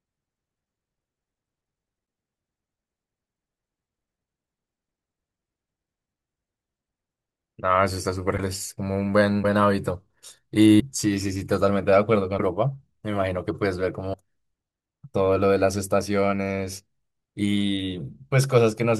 No, eso está súper es como un buen, buen hábito. Y sí, sí, sí, totalmente de acuerdo con Europa. Me imagino que puedes ver como todo lo de las estaciones y pues cosas que no se